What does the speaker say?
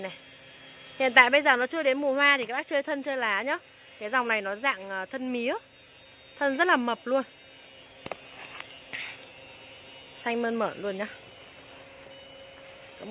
này Hiện tại bây giờ nó chưa đến mùa hoa thì các bác chơi thân chơi lá nhá Cái dòng này nó dạng à, thân mía Thân rất là mập luôn Xanh mơn mởn luôn nhá có